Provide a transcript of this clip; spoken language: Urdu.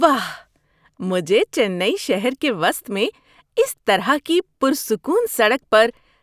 واہ! مجھے چنئی شہر کے وسط میں اس طرح کی پرسکون سڑک پر